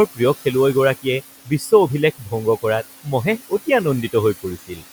প্ৰিয় খেলুৱৈগৰাকীয়ে বিশ্ব অভিলেখ ভংগ কৰাত মহেশ অতি আনন্দিত হৈ পৰিছিল